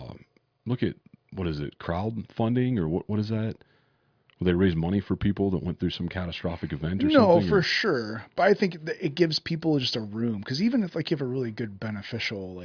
look at what is it crowdfunding or what what is that? Will they raise money for people that went through some catastrophic event or no, something? No, for or? sure. But I think it gives people just a room because even if like you have a really good beneficial,